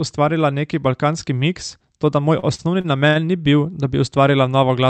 ustvarila neki balkanski miks, toda moj osnovni namen ni bil, da bi ustvarila novo